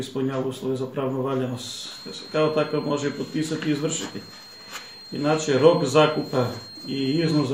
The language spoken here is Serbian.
ispunjava uslove za pravnu valjanost, da se kao tako može potpisati i izvršiti. Inače, rok zakupa i iznos